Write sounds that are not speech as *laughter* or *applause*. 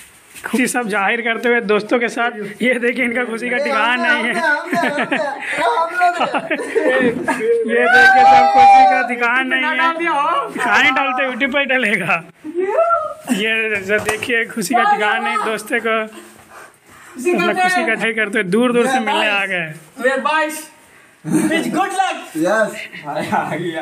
खुशी सब जाहिर करते हुए दोस्तों के साथ ये देखिए इनका खुशी का ठिकान नहीं है *laughs* ये देखिए सब खुशी का ठिकान नहीं है कहाँ डालते यूट्यूब पर ही डलेगा ये देखिए खुशी का ठिकान नहीं दोस्तों को अपना खुशी का जाहिर करते हुए दूर दूर से मिलने आ गए *laughs* गुड लक